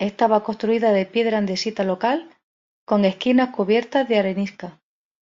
Estaba construida de piedra andesita local con esquinas cubiertas de arenisca.